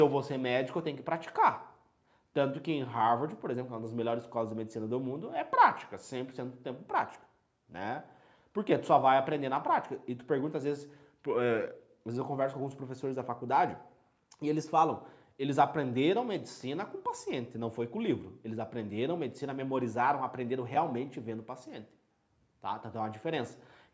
eu vou ser médico, eu tenho que praticar. Tanto que em Harvard, por exemplo, é uma das melhores escolas de medicina do mundo, é prática, 100% do tempo prática, né? Porque tu só vai aprender na prática. E tu pergunta, às vezes, é, às vezes eu converso com alguns professores da faculdade e eles falam, eles aprenderam medicina com o paciente, não foi com o livro. Eles aprenderam medicina, memorizaram, aprenderam realmente vendo o paciente. Tá? Então tem uma diferença.